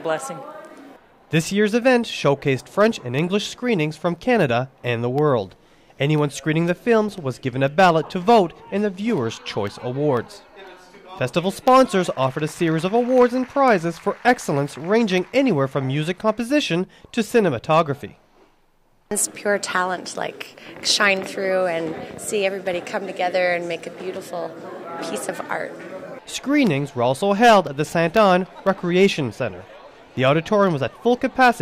blessing. This year's event showcased French and English screenings from Canada and the world. Anyone screening the films was given a ballot to vote in the Viewers' Choice Awards. Festival sponsors offered a series of awards and prizes for excellence ranging anywhere from music composition to cinematography. This pure talent like shine through and see everybody come together and make a beautiful piece of art. Screenings were also held at the Saint Anne Recreation Center. The auditorium was at full capacity